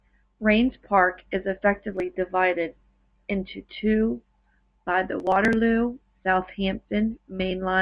Raynes Park is effectively divided into two by the Waterloo - Southampton mainline